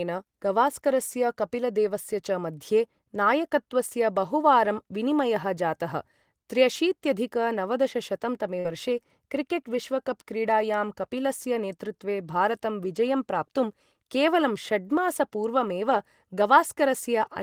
गवास्करस्य कपिलदेवस्य च मध्ये नायकत्वस्य बहुवारं विनिमयः जातः, त्र्यशीत्यधिक नवदशशतं तमे वर्षे क्रिकेट् विश्वकप् क्रीडायां कपिलस्य नेतृत्वे भारतं विजयं प्राप्तुम् केवलं षड्मासपूर्वमेव गवास्करस्य